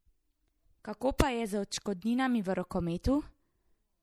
Kako pa je z odškodninami v rokometu?